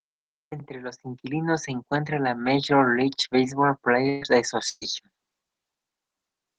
Entre los inquilinos se encuentra la Major League Baseball Players Association.